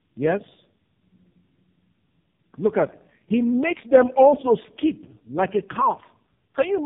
Yes? Look at it. He makes them also skip like a calf. Can you